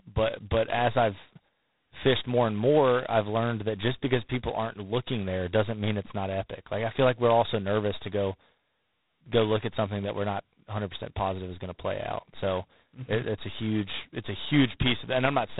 But but as I've fished more and more, I've learned that just because people aren't looking there doesn't mean it's not epic. Like I feel like we're also nervous to go go look at something that we're not 100% positive is going to play out. So mm-hmm. it, it's a huge it's a huge piece of that. And I'm not